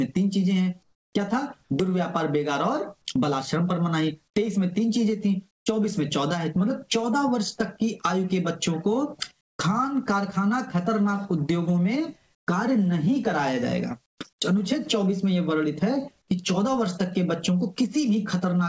में तीन चीजें हैं क्या था दुर्व्यापार बेगार और बलाश्रम पर मनाई तेईस में तीन चीजें थी चौबीस में चौदह है मतलब चौदह वर्ष तक की आयु के बच्चों को खान कारखाना खतरनाक उद्योगों में कार्य नहीं कराया जाएगा अनुच्छेद 24 में यह वर्णित है कि 14 वर्ष तक के बच्चों को किसी भी खतरनाक